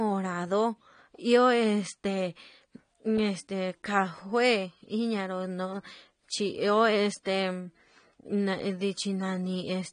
morado iho este este ka'a njue iñanró no'o chi iho este ndichi nani este